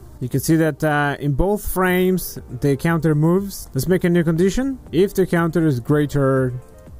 You can see that uh, in both frames the counter moves. Let's make a new condition. If the counter is greater